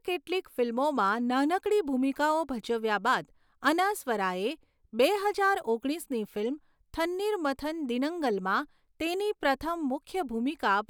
કેટલીક ફિલ્મોમાં નાનકડી ભૂમિકાઓ ભજવ્યા બાદ, અનાસ્વરાએ બે હજાર ઓગણીસની ફિલ્મ 'થન્નીર મથન દિનંગલ'માં તેની પ્રથમ મુખ્ય ભૂમિકા